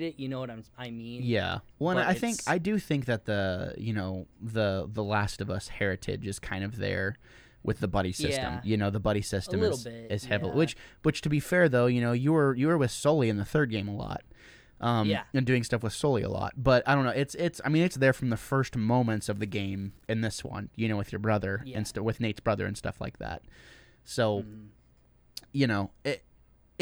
it, you know what I'm, I mean. Yeah. Well, I think I do think that the you know the the Last of Us heritage is kind of there with the buddy system. Yeah. You know, the buddy system is is heavily yeah. which which to be fair though, you know, you were you were with Sully in the third game a lot. Um, yeah. and doing stuff with Sully a lot. But I don't know, it's it's I mean it's there from the first moments of the game in this one, you know, with your brother yeah. and st- with Nate's brother and stuff like that. So mm. you know, it